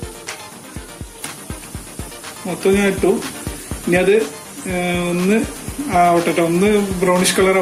മൊത്തം ഞാൻ ഇട്ടു ഇനി അത് ഒന്ന് ആവട്ടെ ഒന്ന് ബ്രൗണിഷ് കളർ